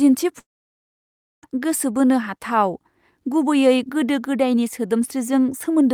दिन्थिफुंनाय गोसो बोनो हाथाव, गुबैयै गोदो गोदायनि सोदोमस्रिजों सोमोन्दो